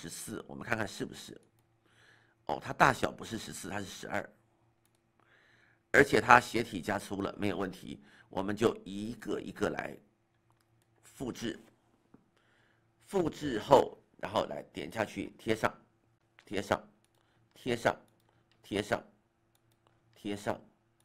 四。我们看看是不是。哦，它大小不是十四，它是十二，而且它斜体加粗了，没有问题。我们就一个一个来复制，复制后，然后来点下去贴上，贴上，贴上，贴上，贴上，